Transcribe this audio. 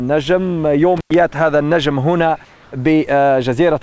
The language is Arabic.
النجم يوميات هذا النجم هنا بجزيرة